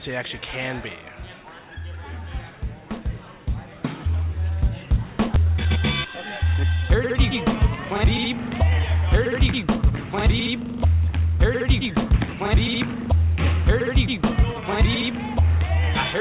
so you actually can be deep, dirty deep, playing I